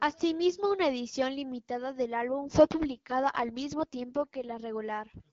Asimismo, una edición limitada del álbum fue publicada al mismo tiempo que la regular.